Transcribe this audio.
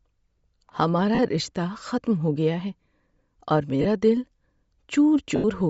ہمارا رشتہ ختم ہو گیا ہے اور میرا دل چور چور ہو